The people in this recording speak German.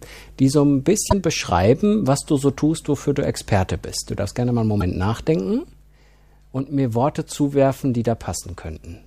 die so ein bisschen beschreiben, was du so tust, wofür du Experte bist. Du darfst gerne mal einen Moment nachdenken und mir Worte zuwerfen, die da passen könnten.